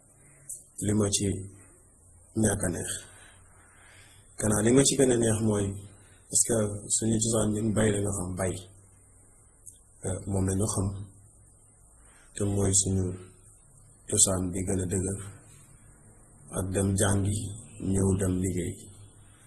lu ma ci ñàkk a neex. Kaanaa li ma ci gën a neex mooy paska suñ cosaan ñun bay lañ xam, bay moom lañ xam, te mooy suñ cosaan bi gën a dëgër ak dem jàngi ñów dem liggéeyi.